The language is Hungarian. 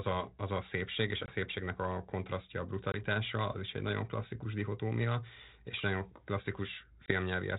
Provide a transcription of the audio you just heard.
az a, az a szépség, és a szépségnek a kontrasztja a brutalitással, az is egy nagyon klasszikus dihotómia, és nagyon klasszikus filmnyelvi